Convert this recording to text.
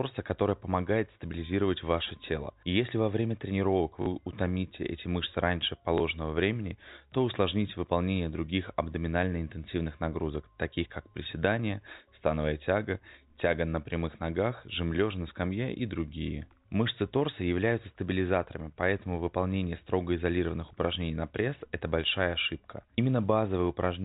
торса, которая помогает стабилизировать ваше тело. И если во время тренировок вы утомите эти мышцы раньше положенного времени, то усложните выполнение других абдоминально-интенсивных нагрузок, таких как приседания, становая тяга, тяга на прямых ногах, жим лежа на скамье и другие. Мышцы торса являются стабилизаторами, поэтому выполнение строго изолированных упражнений на пресс – это большая ошибка. Именно базовые упражнения,